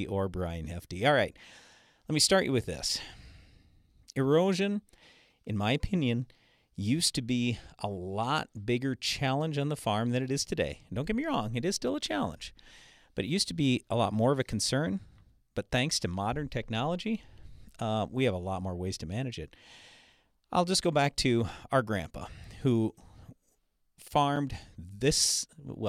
or Brian Hefty. All right, let me start you with this. Erosion, in my opinion, used to be a lot bigger challenge on the farm than it is today. Don't get me wrong, it is still a challenge, but it used to be a lot more of a concern. But thanks to modern technology, uh, we have a lot more ways to manage it. I'll just go back to our grandpa who farmed this, well,